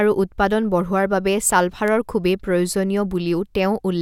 আৰু উৎপাদন বঢ়োৱাৰ বাবে ছালফাৰৰ খুবেই প্ৰয়োজনীয় বুলিও তেওঁ